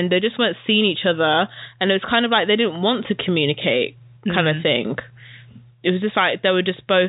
and they just weren't seeing each other and it was kind of like they didn't want to communicate kind mm. of thing. It was just like they were just both